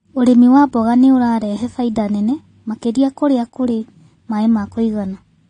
Ũrĩmi wa mboga nĩ ũrarehe faida nene makĩria kũria kuri maĩ ma kuigana